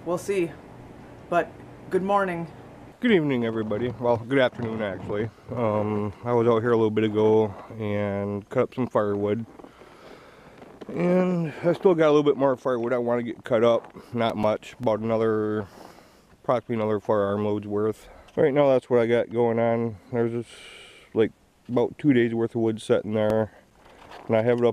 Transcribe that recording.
We'll see. But good morning. Good evening, everybody. Well, good afternoon, actually. Um, I was out here a little bit ago and cut up some firewood. And I still got a little bit more firewood I want to get cut up. Not much. About another, probably another firearm load's worth. Right now, that's what I got going on. There's just like about two days worth of wood sitting there. And I have it